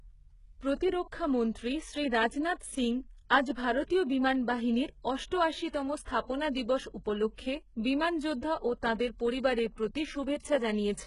প্রতিরক্ষামন্ত্রী শ্রী রাজনাথ সিং, আজ ভারতীয় বিমান বাহিনীর অষ্টআশিতম স্থাপনা দিবস উপলক্ষে, বিমান যোদ্ধা ও তাঁদের পরিবারের প্রতি শুভেচ্ছা জানিয়েছেন।